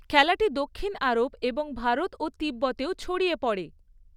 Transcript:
খেলাটি দক্ষিণ আরব এবং ভারত ও তিব্বতেও ছড়িয়ে পড়ে।